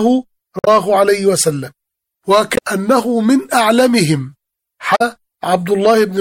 الله عليه وسلم وكانوا أنه من أعلمهم قال عبد الله بن